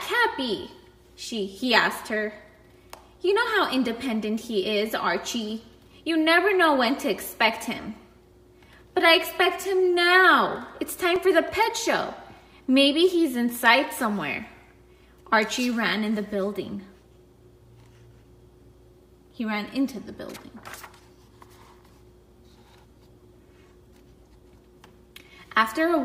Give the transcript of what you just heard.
cat be? She, he asked her. You know how independent he is, Archie. You never know when to expect him. But I expect him now. It's time for the pet show. Maybe he's inside somewhere. Archie ran in the building. He ran into the building. After a